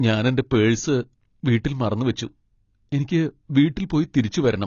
ഞാൻ എന്റെ പേഴ്സ് വീട്ടിൽ മറന്നു വച്ചു. എനിക്ക് വീട്ടിൽ പോയി തിരിച്ചുവരണം .